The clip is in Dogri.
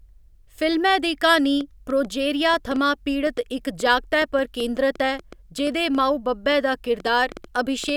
फिल्मै दी क्हानी प्रोजेरिया थमां पीड़त इक जागतै पर केंद्रत ऐ जेह्‌दे माऊ बब्बै दा किरदार अभिशेक